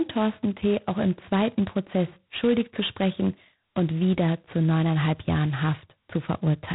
Thorsten T. auch im zweiten Prozess schuldig zu sprechen und wieder zu neuneinhalb Jahren Haft zu verurteilen.